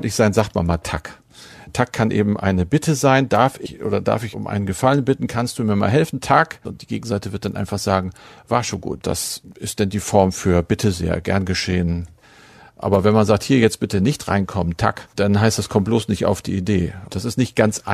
sein, sagt man mal Tack. Tag kann eben eine Bitte sein. Darf ich oder darf ich um einen Gefallen bitten? Kannst du mir mal helfen? Tag. Und die Gegenseite wird dann einfach sagen, war schon gut. Das ist denn die Form für Bitte sehr, gern geschehen. Aber wenn man sagt, hier jetzt bitte nicht reinkommen, tack, dann heißt das, kommt bloß nicht auf die Idee. Das ist nicht ganz